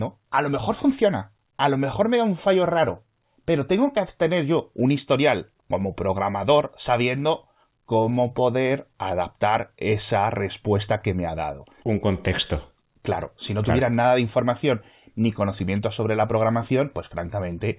a lo mejor funciona. A lo mejor me da un fallo raro, pero tengo que tener yo un historial como programador sabiendo cómo poder adaptar esa respuesta que me ha dado. Un contexto. Claro, si no tuvieran nada de información ni conocimiento sobre la programación, pues francamente